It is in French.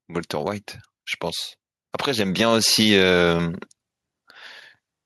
Walter White, je pense. Après, j'aime bien aussi euh,